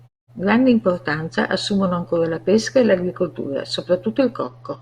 Grande importanza assumono ancora la pesca e l'agricoltura, soprattutto il cocco.